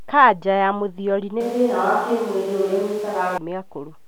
Kanja ya mũthiori nĩ thĩna wa kĩmwĩrĩ ũrĩa ũnyitaga arũme akũrũ